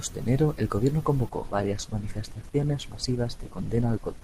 de enero, el gobierno convocó varias manifestaciones masivas de condena al golpe.